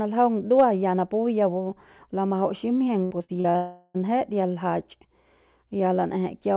naljaung dua ya napu ya lamajau ximjien pus ya kanje ya ljach ya lan'eje